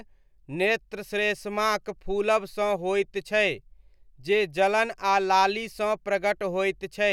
नेत्रश्लेष्माक फूलबसँ होइत छै, जे जलन आ लालीसँ प्रगट होइत छै।